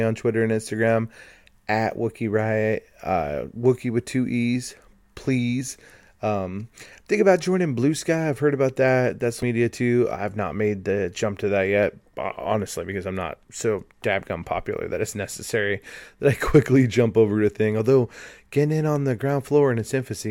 on Twitter and Instagram at Wookie Riot, uh, Wookie with two E's, please. Um, think about joining Bluesky. I've heard about that, that social media too. I've not made the jump to that yet, uh, honestly, because I'm not so dabgum popular that it's necessary that I quickly jump over to a thing. Although getting in on the ground floor in its infancy